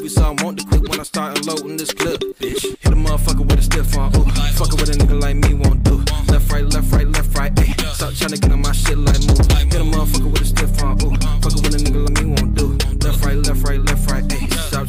so I want the credit when I start unloading this clip.